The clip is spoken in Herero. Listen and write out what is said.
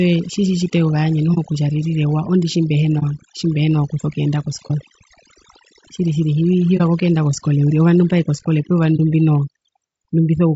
tjitjita kutja eyuva randje ririre ewa oondi tjimbihena tjimbihena okuso okuyenda koskole tjiri tjiri hivanga okuyenda koskole uriri eyuva ndimbai koskole poo eyuva ndi mbino ndumbiso